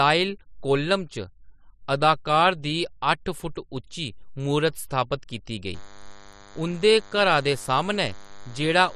ओलाइल, कोल्लम च अदाकार दी अट्ठ फुट्ट उच्ची मूरत स्थापत कीती गेई उंʼदे घरा दे सामनै, जेह्‌‌ड़ा